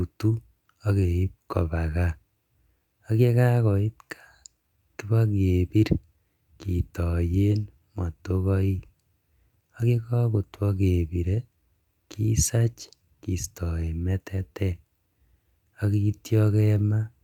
ak keib kobaa kaa ,ak yekakoit kaa kobokebir kitoyen motokoik ak yekokotwo kebire kisach kitoyen metetek ak itio kemaa